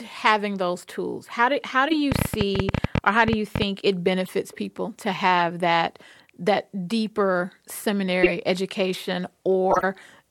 having those tools, how do how do you see or how do you think it benefits people to have that that deeper seminary education or